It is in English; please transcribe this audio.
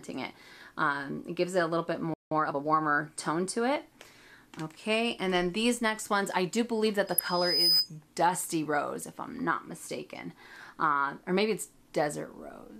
it. Um, it gives it a little bit more of a warmer tone to it. Okay, and then these next ones, I do believe that the color is Dusty Rose, if I'm not mistaken. Uh, or maybe it's Desert Rose.